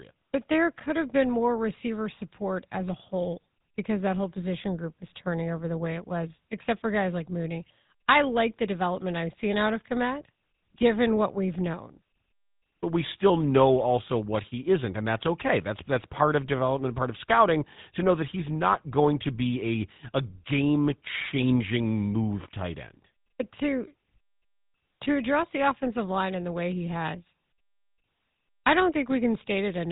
you. But there could have been more receiver support as a whole because that whole position group was turning over the way it was, except for guys like Mooney. I like the development I've seen out of Kmet given what we've known. But we still know also what he isn't, and that's okay. That's that's part of development, part of scouting, to know that he's not going to be a a game changing move tight end. But to to address the offensive line in the way he has, I don't think we can state it